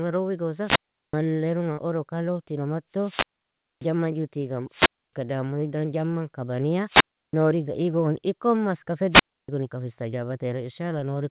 unga rowigosa malleronga oro kalo tino jaman ju tiga darika damunidan jaman kabaniya nouri iegon ikon maska fede gon ika fa istajaba tearain ان شاء الله nouri